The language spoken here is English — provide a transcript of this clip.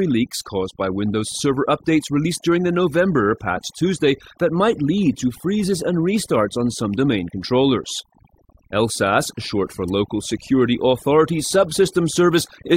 leaks caused by Windows server updates released during the November patch Tuesday that might lead to freezes and restarts on some domain controllers. LSASS, short for Local Security Authority Subsystem Service, is